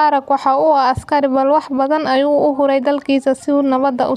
Mubaarak waxa uu ahaa askari, balse wax badan ayuu u huray dalkiisa si uu nabadda u